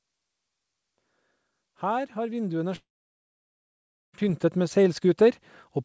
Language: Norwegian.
Her har vinduene pyntet med seilskuter, og